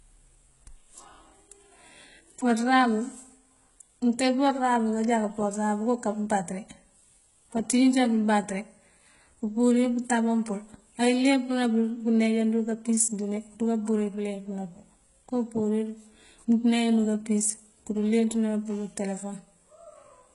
porëtabël, mëëntee porëtabël okoo jáka porëtabël, okoo aká pëëmbatëri. Páanţíjënţan pëëmbatëri, këëmpurir pëëntáambá pël. Ay ileempëná bul bëëneejandël káampís ginee dúka púrir pëëleempëná pël. kom púrir káaneejan dël káampís kúund leenţënaŋ telefon